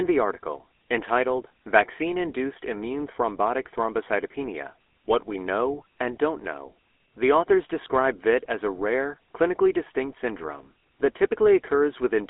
the article, entitled Vaccine Induced Immune Thrombotic Thrombocytopenia What We Know and Don't Know, the authors describe VIT as a rare, clinically distinct syndrome that typically occurs within